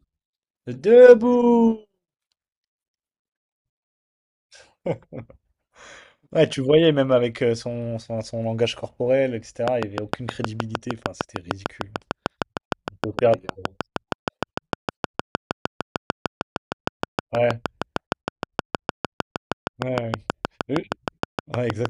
Debout! Ouais, tu voyais même avec euh, son, son, son langage corporel, etc. Il n'y avait aucune crédibilité. Enfin, c'était ridicule. On peut faire- Ouais, ouais, ouais. Euh, ouais,